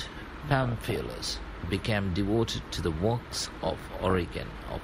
Pamphilus became devoted to the works of Origen of